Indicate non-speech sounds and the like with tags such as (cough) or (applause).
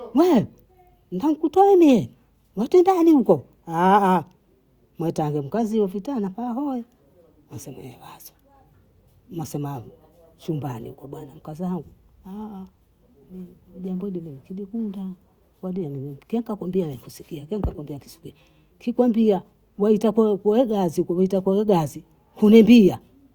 (hesitation) ntakutane nitandani huko (hesitation) metangu mkazie vitana, (hesitation) wasema he wazo, mwasema chumbani huko bana mkaze wangu (hesitation) ni jambo dogo kijikunda wadieleweke, kiaka kwambia nakisikia, kwambia nakisiki, kikwambia waitako kule gazi kuhitakoi gazi, humwambia,